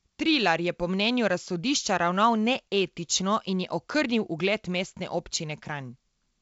Trilar je po mnenju razsodišča ravnal neetično in je okrnil ugled Mestne občine Kranj.